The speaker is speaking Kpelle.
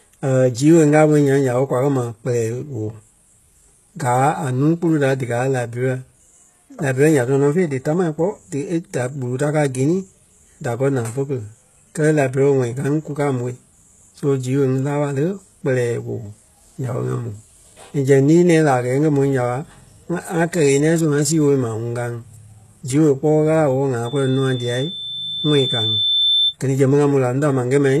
Zii woo ŋgaa môi nyaŋ nya ɓé kwa kɛ́ ma kpɛlɛɛ woo. Gaa a nuu-kpune da díkaa Liberia. Liberia nyaa tɔnɔ nɔ fe dí támaa kpɔ́ dí e- da gbulu ta ka Guinea da kɔɔ naa po-pere. Kɛ́lɛ Liberia ŋ̀ɔi kaa ŋí kukaa môi. So zii woo ŋi láa ɓa le, kpɛlɛɛ woo nya ɓé ŋa mó. And zɛŋ lîi nɛ̃ɛ la a gɛɛ ŋa mó nya ŋa- ŋa kɛ ɣeniɛi su ŋa sii woo maa ŋuŋ kaa ŋí. Zii woo kpɔ́ɔ Ɣâla e wɔ́lɔ ŋaa kɔlɔ nûa dia ŋ́ɔi ka ŋí. Gɛ ni sɛŋ ɓé ŋa mó la núu da ma ńyɛɛ mai,